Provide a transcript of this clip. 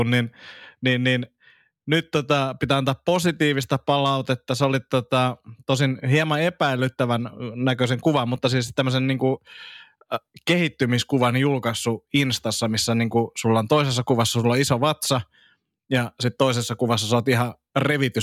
niin, niin, niin nyt tota, pitää antaa positiivista palautetta. Se oli tota, tosin hieman epäilyttävän näköisen kuvan, mutta siis tämmöisen niin kuin, kehittymiskuvan julkaissut Instassa, missä niin kuin, sulla on toisessa kuvassa sulla on iso vatsa ja sitten toisessa kuvassa sä oot ihan revityssä